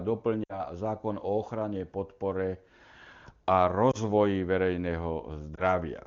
doplňa zákon o ochrane, podpore a rozvoji verejného zdravia.